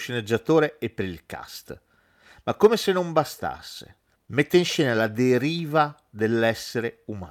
sceneggiatore e per il cast. Ma come se non bastasse, mette in scena la deriva dell'essere